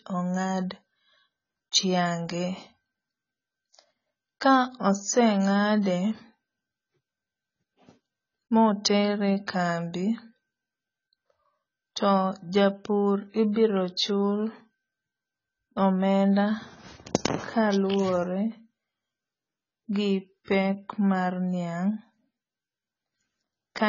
ong'ad tiange. Ka oseng'ade motere kambi to japur ibiro chul omenda kaluwore gi pek mar niang'